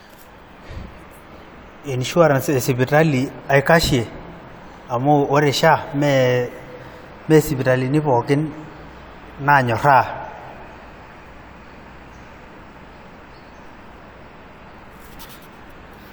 Insurance e sipitali aikashie amu ore SHA nemesipitalini pookin naanyorraa